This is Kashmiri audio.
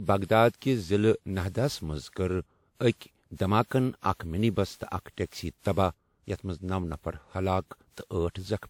بغداد کِس ضلعہٕ نہدہ ہَس منٛز کٔر أکۍ دماکن اکھ منی بس تہٕ اکھ ٹیکسی تباہ، یتھ منٛز نو نفر ہلاک تہِ ٲٹھ زخمی